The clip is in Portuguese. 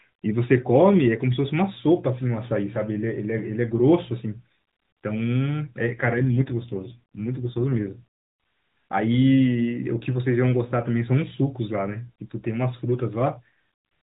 E você come, é como se fosse uma sopa, assim, o açaí, sabe? Ele, é- ele, é, ele é grosso, assim. Então, é, cara, é muito gostoso. Muito gostoso mesmo. Aí, o que vocês iam gostar também são uns sucos lá, né? Tipo, tem umas frutas lá.